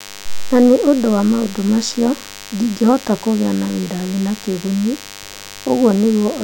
Na nĩ ũndũ wa maũndũ macio, ndingĩhota kũgĩa na wĩra una kigũni", ũguo nĩguo